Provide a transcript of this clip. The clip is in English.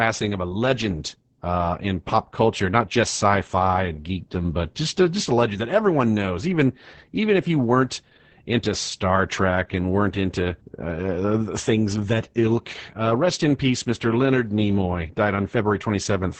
passing of a legend uh, in pop culture, not just sci-fi and geekdom, but just a, just a legend that everyone knows, even even if you weren't into Star Trek and weren't into uh, things of that ilk. Uh, rest in peace, Mr. Leonard Nimoy, died on February 27th